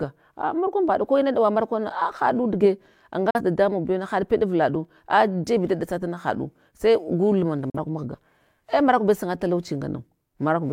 a markwambaɗa, ko ina ɗawa markuna haɗu dige, angasa dadamun bewana haɗ avlaɗu a jeb da ɗatsata na hadu, sai gu luma nda maraku mahga a markube sanga talauchi nganau, maraku bew